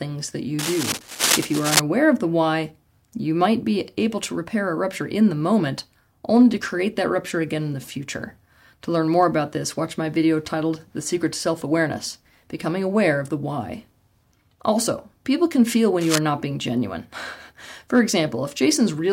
things that you do. If you are unaware of the why, you might be able to repair a rupture in the moment, only to create that rupture again in the future. To learn more about this, watch my video titled The Secret to Self Awareness Becoming Aware of the Why. Also, people can feel when you are not being genuine. For example, if Jason's real